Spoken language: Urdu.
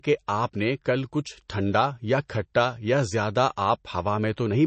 کہ آپ نے کل کچھ ٹھنڈا یا کھٹا یا زیادہ آپ ہَوا میں تو نہیں